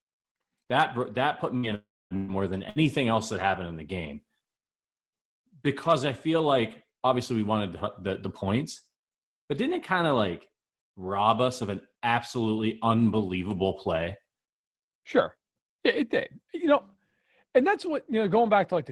That that put me in mood more than anything else that happened in the game, because I feel like obviously we wanted the, the, the points, but didn't it kind of like rob us of an absolutely unbelievable play? Sure. Yeah, it did. You know, and that's what, you know, going back to like the